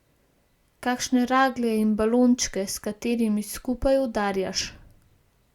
Kakšne raglje in balončke, s katerimi skupaj udarjaš.